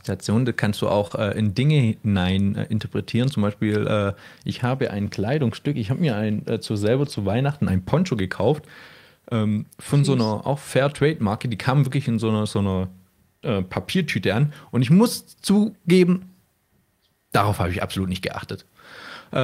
Assoziation, das kannst du auch äh, in Dinge hinein äh, interpretieren. Zum Beispiel, äh, ich habe ein Kleidungsstück, ich habe mir ein, äh, zu selber zu Weihnachten ein Poncho gekauft ähm, von Süß. so einer auch Fairtrade-Marke. Die kam wirklich in so einer, so einer äh, Papiertüte an. Und ich muss zugeben, darauf habe ich absolut nicht geachtet.